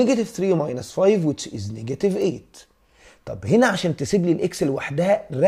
negative 3 minus 5 which is negative 8 طب هنا عشان تسيب لي الاكس لوحدها